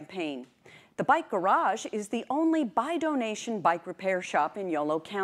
Campaign. The Bike Garage is the only by donation bike repair shop in Yolo